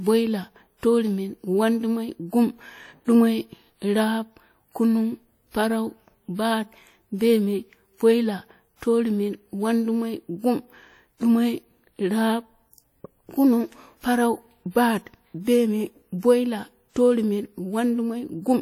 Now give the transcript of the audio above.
boila torumen, wandumoi, gum. Dumoi, rap, kunung, parau, bat, bemei, boila torumen, wandumoi, gum. Dumoi, rap, kunung, parau, bat, bemei, boila torumen, wandumoi, gum.